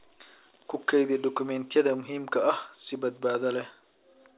Ku kaydi dukumeentiyada muhiimka ah si badbaado leh.